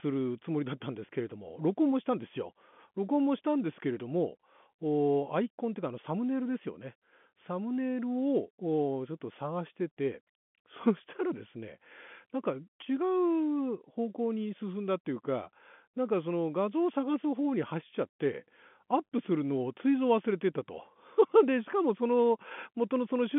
るつもりだったんですけれども、録音もしたんですよ。録音もしたんですけれども、アイコンっていうかあのサムネイルですよね。サムネイルをちょっと探してて、そしたらですね、なんか違う方向に進んだっていうか、なんかその画像を探す方に走っちゃって、アップするのを追蔵忘れてたと。で、しかもその元のその収